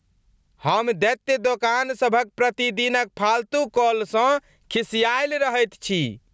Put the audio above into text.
हम दैत्य दोकान सभ क प्रतिदिन क फालतू कॉलसँ खिसाआएल रहैत छी।